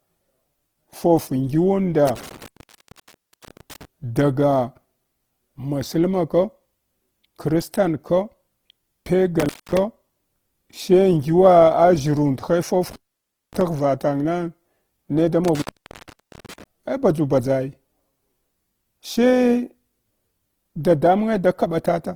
fob nguwunda daga masalma ko, kristan ko pegan ko she ngiwa aʒshirundhe fof taghva tangna ne da eh badʒu badʒai she dadamange da kaɓa tata